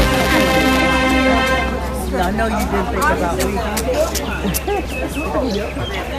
I know you didn't think about me.